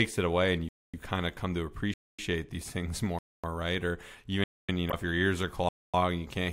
takes it away, and you kind of come to appreciate these things more, right? Or even you if your ears are clogged and you can't